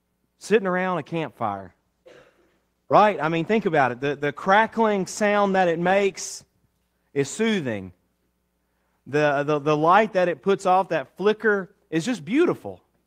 sitting around a campfire. Right? I mean, think about it. The, the crackling sound that it makes is soothing. The, the, the light that it puts off, that flicker, is just beautiful.